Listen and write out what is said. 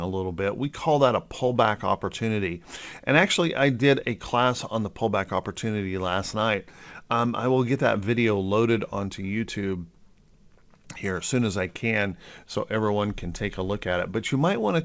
a little bit. We call that a pullback opportunity. And actually, I did a class on the pullback opportunity last night. Um, I will get that video loaded onto YouTube here as soon as I can so everyone can take a look at it. But you might want to